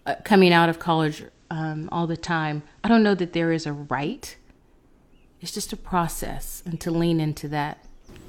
uh, coming out of college um, all the time. I don't know that there is a right. It's just a process, and to lean into that.